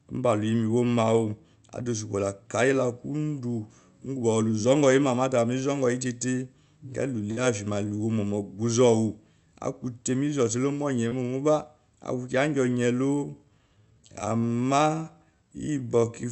nyawu adausakpo la kayi la kondo ngu boko lu zon guryima matei ime tete akei luluye afima akute me zute lomonye momoba ama